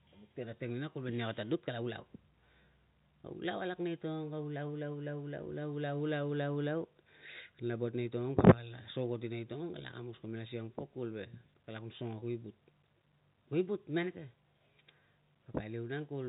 kala buk teng nina velai ninia ka tadut kala ulau, ulau alak nei tongong. Ka ulau, ulau, ulau, ulau, ulau, ulau, ulau, ulau, ulau kala buat nei tongong. Papa kala so kati nei tongong. Kala kamus kamela siang pok kuvul ve kala kun songo na kuivut. Kuivut, me neke. Paliu nang kuvul